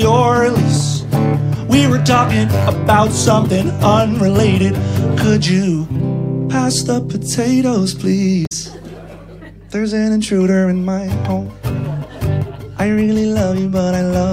your lease. We were talking about something unrelated. Could you pass the potatoes, please? There's an intruder in my home. I really love you, but I love